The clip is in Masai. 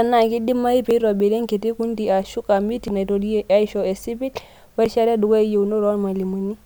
tenaa kidimayu peeitobiri enkiti kundi ashu kamitii naitorrie aisho esipil, werishata edukuya iyeunot oormalimuni.